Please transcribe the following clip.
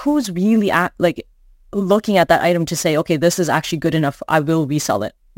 who's really at, like looking at that item to say, okay, this is actually good enough. I will resell it